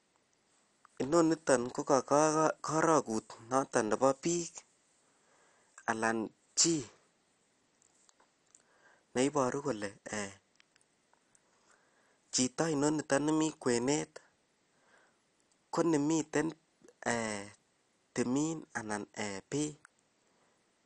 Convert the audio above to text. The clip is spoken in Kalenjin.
inoniton ko kagorogut noton nebo biik anan chi neiboru kole eeh chito inoniton nemii kweneet ko nemiten timiin anan bii